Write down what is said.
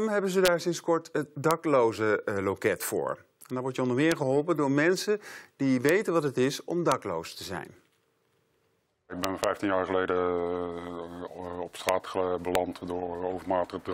hebben ze daar sinds kort het dakloze eh, loket voor. En daar word je onder meer geholpen door mensen die weten wat het is om dakloos te zijn. Ik ben 15 jaar geleden eh, op straat beland door overmatig